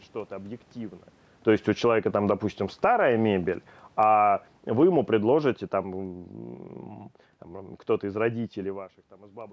что-то объективно. То есть у человека там, допустим, старая мебель, а вы ему предложите там кто-то из родителей ваших, там из